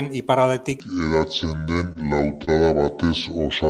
iparraldetik hedatzen den lautada batez osatzen